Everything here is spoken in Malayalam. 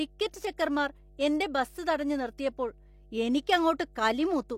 ടിക്കറ്റ് ചെക്കർമാർ എന്‍റെ ബസ് തടഞ്ഞ് നിർത്തിയപ്പോൾ എനിക്ക് അങ്ങോട്ട് കലി മൂത്തു.